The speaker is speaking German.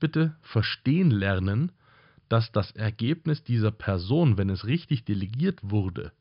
bitte verstehen lernen, dass das Ergebnis dieser Person, wenn es richtig delegiert wurde,